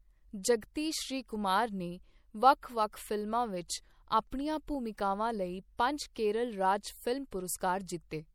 ਜਗਤੀ ਸ਼੍ਰੀਕੁਮਾਰ ਨੇ ਵੱਖ ਵੱਖ ਫਿਲਮਾਂ ਵਿੱਚ ਆਪਣੀਆਂ ਭੂਮਿਕਾਵਾਂ ਲਈ ਪੰਜ ਕੇਰਲ ਰਾਜ ਫ਼ਿਲਮ ਪੁਰਸਕਾਰ ਜਿੱਤੇ।